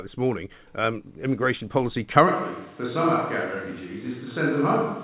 this morning, um, immigration policy currently for some. Afghan refugees is to send them home.